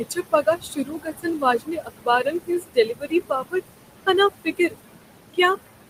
چھےٚ پگاہ شروع گژھن واجِنہِ اخبارن ہنٛز ڈلیوری باپت ہنا فکر۔ کیاہ